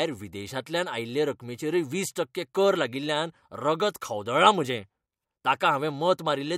विदेशांतल्यान आयिल्ले रकमेचेरय वीस टक्के कर लागिल्ल्यान रगत खवदळ्ळां म्हजें, तांकां हांवें मत मारील्लें